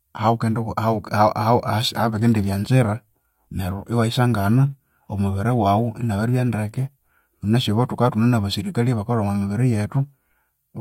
ahawu ahabikendibyanzira neryu iwayisangana omubiri wawu inabiribya ndeke wunasi obo thukabya ithunenabasirikalhi abakalhwa omwamibiri yethu.